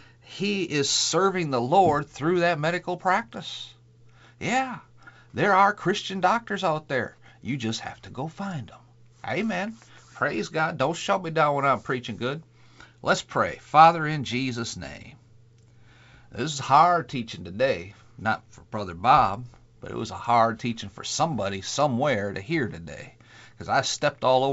He is serving the Lord through that medical practice. Yeah, there are Christian doctors out there. You just have to go find them. Amen. Praise God. Don't shut me down when I'm preaching good. Let's pray. Father, in Jesus' name. This is hard teaching today not for Brother Bob, but it was a hard teaching for somebody somewhere to hear today because I stepped all over